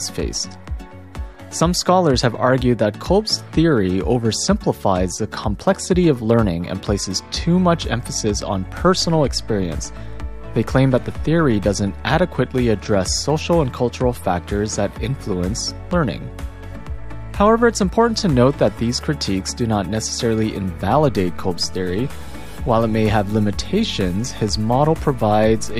has faced. Some scholars have argued that Kolb's theory oversimplifies the complexity of learning and places too much emphasis on personal experience. They claim that the theory doesn't adequately address social and cultural factors that influence learning. However, it's important to note that these critiques do not necessarily invalidate Kolb's theory, while it may have limitations, his model provides a